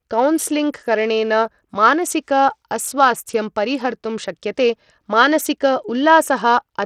counselling करणेन मानसिक अस्वास्थ्यं परिहर्तुं शक्यते मानसिक उल्लासः